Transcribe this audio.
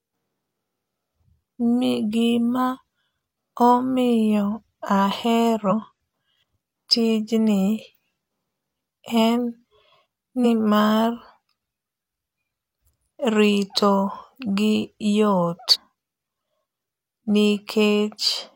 ni gima omiyo ahero tijni en nimar rito gi yot nikech